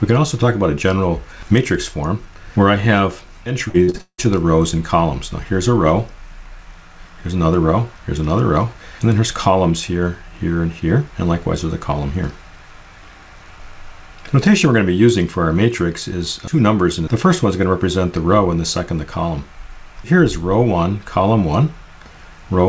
We can also talk about a general matrix form where I have entries in each of the rows and columns. Now here's a row, here's another row, here's another row, and then there's columns here, here, and here, and likewise with a column here notation we're going to be using for our matrix is two numbers, and the first one is going to represent the row and the second the column. Here is row 1, column 1, row